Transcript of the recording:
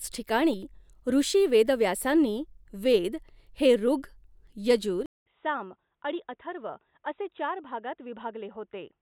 ठिकाणी ऋषी वेदव्यासांनी वेद हे ऋग्, यजुर्, साम आणि अथर्व असे चार भागांत विभागले होते.